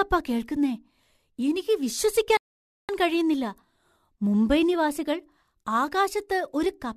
കേൾക്കുന്നേ, എനിക്ക് വിശ്വസിക്കാൻ കഴിയുന്നില്ല! മുംബൈ നിവാസികൾ ആകാശത്ത് ഒരു